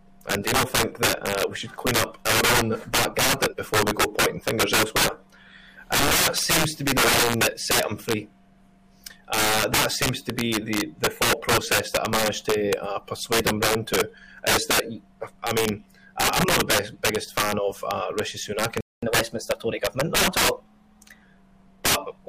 And Dino you know think that uh, we should clean up our own back garden before we go pointing fingers elsewhere? And that seems to be the line that set him free. Uh, that seems to be the, the thought process that I managed to uh, persuade him round to. Is that, I mean, I, am not the best, biggest fan of uh, Rishi Sunak and the Westminster Tory government, not at all. But